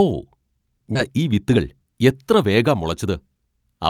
, ഈ വിത്തുകൾ എത്ര വേഗാ മുളച്ചത്.